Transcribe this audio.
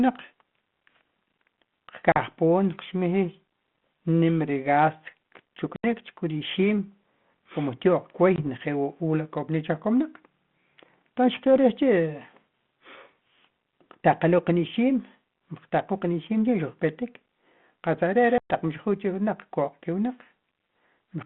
wnaq qka'jpoon qxmij riij nim ri gast kchuknik chku ri ixiim kumu tyo'q kway nejel wu ula' kapnik chij kamnaq tons xqyolriij ri chi' qtakelul kinixiim qtakul kinixiim xujpetik qatz are' re taq mixujul chi' kuk' wnaq koq' ki wnaq i